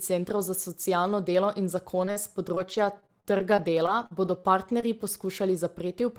centrov za socialno delo in zakone s področja trga dela bodo partnerji poskušali zapreti v